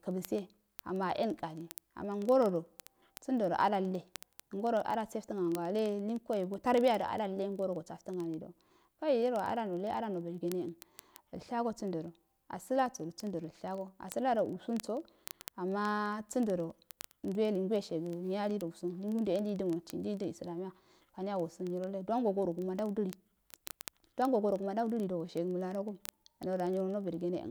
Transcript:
nekafa siya amma elnkorri ama ngoroda shundo adalle ngo rodo a da sefton ango do ada sefton ango a dalle linko ngoto go saftn alido kai yerwado a noo burgene ən eishago sundodo asəlasodu sundo doishago asalasodu sunds ama sundodi nduweli nduwe shega nyinalido ubon lingu e neidu dendii islaumiya kamya washinga nyi ralle duwango goroguma ndau dili duwango goro gu ndu diido woshingo malarogo a nyinroda no burgene en